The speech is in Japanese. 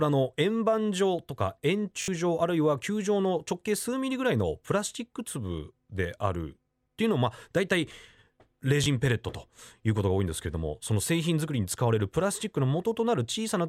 れあの円盤状とか円柱状あるいは球状の直径数ミリぐらいのプラスチック粒であるっていうのをまあ大体レジンペレットということが多いんですけれどもその製品作りに使われるプラスチックの元となる小さな